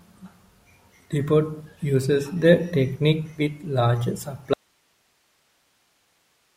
Depot uses the technique with larger suppliers